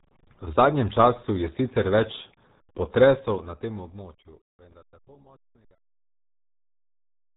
V zadnjem času je sicer več potresov na tem območju, vendar tako močnega še nisem zaznala.